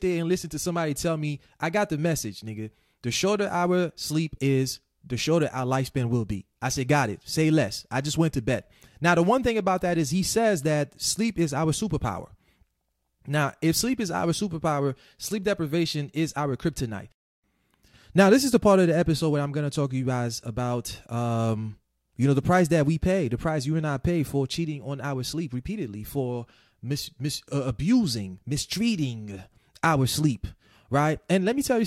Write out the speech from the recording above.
there and listen to somebody tell me I got the message, nigga. The shorter our sleep is, the shorter our lifespan will be. I said, got it. Say less. I just went to bed. Now, the one thing about that is he says that sleep is our superpower. Now, if sleep is our superpower, sleep deprivation is our kryptonite. Now, this is the part of the episode where I'm going to talk to you guys about, um, you know, the price that we pay, the price you and I pay for cheating on our sleep repeatedly, for mis- mis- uh, abusing, mistreating our sleep right? And let me tell you